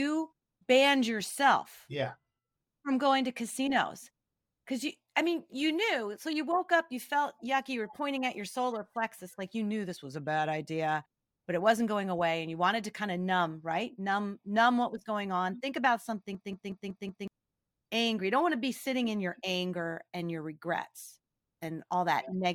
you banned yourself. Yeah. From going to casinos, because you. I mean, you knew. So you woke up, you felt yucky. You were pointing at your solar plexus, like you knew this was a bad idea but it wasn't going away and you wanted to kind of numb right numb numb what was going on mm-hmm. think about something angry you don't want to be sitting in your anger and your regrets and all that